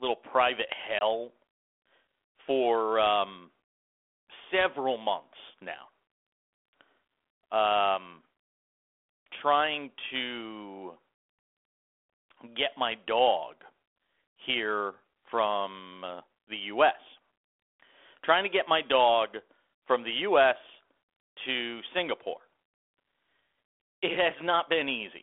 little private hell for um, several months now. Um, trying to get my dog here from the U.S. Trying to get my dog from the U.S. to Singapore it has not been easy.